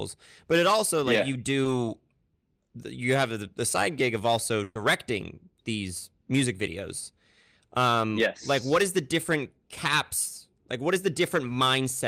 but it also like yeah. you do. You have the, the side gig of also directing these music videos. Um, yes. Like, what is the different caps? Like, what is the different mindsets